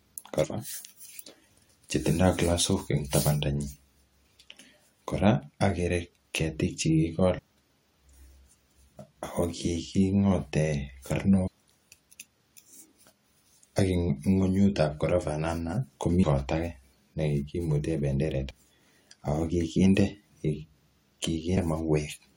korofa, che tindoi klasok eng' tabanda nyi. Kora, agere ketik che kikikol, ako kiking'ote karnok, ak um ng'unyutab korofat natana, komi kot age ne kikimute benderet. Ako kikinde, kikinde mauek.